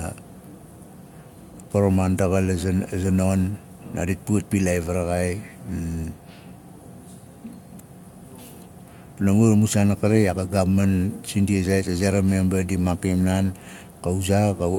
poroman daxa la- la za non naadit puwat pilaai vaaxai la mur a mu zaan a kari iyaak a gaapman sindia zaait a ze ra memvba di maakim naan ka wuzaa xa wa